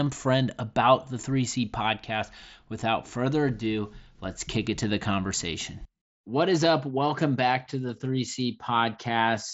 friend about the 3C podcast. Without further ado, let's kick it to the conversation. What is up? Welcome back to the 3C podcast.